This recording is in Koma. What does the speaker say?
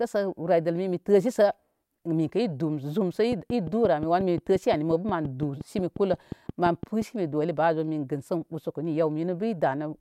rə sə roydəl min mi təsi sə min kə in dun zum sə i durə ay wan min təsi ay mə bə mən dusin kulə mən pəsimi doli ba zum min gənsən usoko ni yaw minu bə i danə